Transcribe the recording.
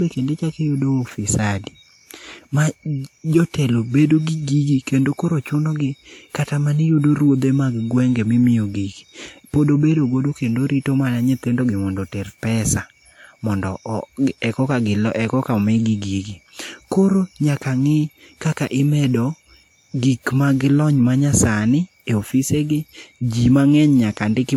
be kendo ichako iyudo ufisadi ma jotelo bedo gi gigi kendo koro chunogi kata maniyudo ruodhe mag gwenge mimiyo gigi. Pod obedo godo kendo orito mana mondo nyithindogi oter pesa mondo eka omigi gigi. Koro nyaka ng'i kaka imedo gik mag lony manyasani e ofisegi, ji mang'eny nyaka ndiki